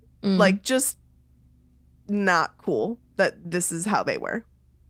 Mm. Like just not cool that this is how they were.